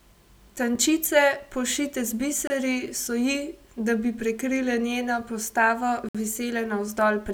Tančice, pošite z biseri, so ji, da bi prikrile njeno postavo, visele navzdol